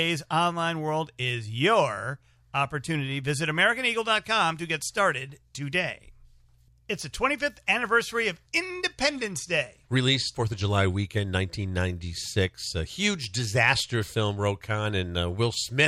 online world is your opportunity. Visit AmericanEagle.com to get started today. It's the 25th anniversary of Independence Day. Released 4th of July weekend 1996. A huge disaster film, Roe Conn, and uh, Will Smith